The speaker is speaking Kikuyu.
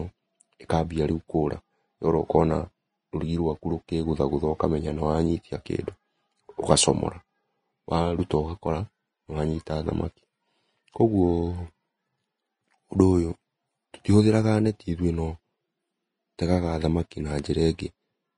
ĩ kambia rĩũ kũra, yora ũkona rũrigi rwakũ rũkĩgũthagũtha ũkamenya nĩwanyitia kĩndũ, ũgacomora, warũta ũgakora nĩwanyĩta thamaki, kogwo ũndũ ũyũ tũtĩhũthĩraga netĩ ũthũĩ, no tũtegaga thamaki na njĩra ĩngĩ